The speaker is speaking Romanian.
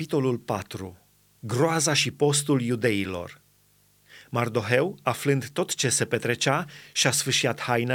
Capitolul 4. Groaza și postul iudeilor. Mardoheu, aflând tot ce se petrecea, și-a sfâșiat hainele,